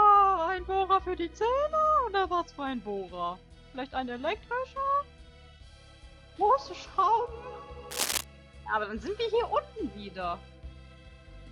oder ein Bohrer für die Zähne oder was für ein Bohrer? Vielleicht ein elektrischer? Große Schrauben? Ja, aber dann sind wir hier unten wieder.